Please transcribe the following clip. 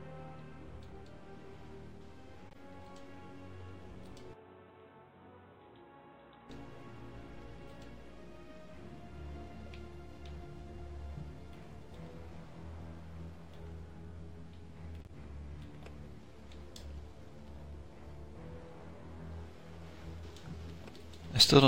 I still don't